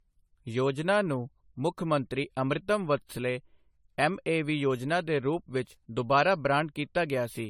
ਯੋਜਨਾ ਨੂੰ ਮੁੱਖਮੰਤਰੀ ਅੰਮ੍ਰਿਤਮ ਵਾਤਸਲਯ ਐੱਮਏਵੀ ਯੋਜਨਾ ਦੇ ਰੂਪ ਵਿੱਚ ਦੁਬਾਰਾ ਬ੍ਰਾਂਡ ਕੀਤਾ ਗਿਆ ਸੀ।